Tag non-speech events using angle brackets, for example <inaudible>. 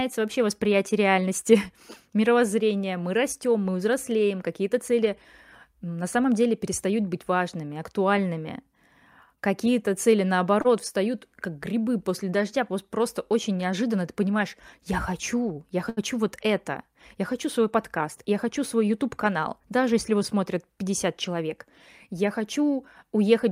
вообще восприятие реальности, <laughs> мировоззрение. Мы растем, мы взрослеем, какие-то цели на самом деле перестают быть важными, актуальными. Какие-то цели, наоборот, встают как грибы после дождя, просто очень неожиданно ты понимаешь, я хочу, я хочу вот это, я хочу свой подкаст, я хочу свой YouTube-канал, даже если его смотрят 50 человек. Я хочу уехать в